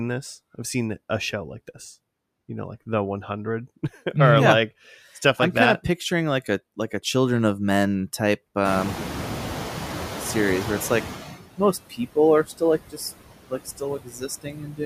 this. I've seen a show like this. You know, like the 100 mm-hmm. or yeah. like stuff like I'm that. I'm kind of picturing like a like a Children of Men type um, series where it's like most people are still like just like still existing and doing